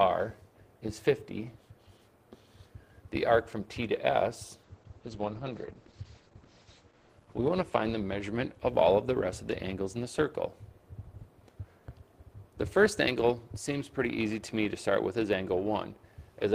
R is 50. The arc from T to S is 100. We want to find the measurement of all of the rest of the angles in the circle. The first angle seems pretty easy to me to start with is angle 1. As